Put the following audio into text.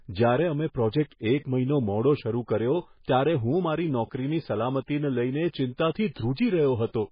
જ્યારે અમે પ્રોજેક્ટ એક મહિનો મોડો શરૂ કર્યો, ત્યારે હું મારી નોકરીની સલામતીને લઈને ચિંતાથી ધ્રુજી રહ્યો હતો.